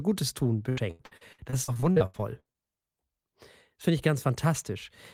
Gutes tun beschenkt. Das ist doch wundervoll. Das finde ich ganz fantastisch.